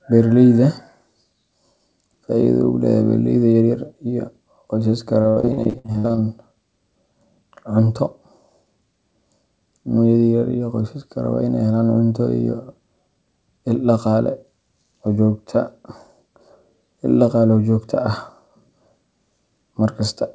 beeraleyda yar yar iyo qoysaska raba inay helaan cunto iyo il dhaqaale oo joogto ah markasta.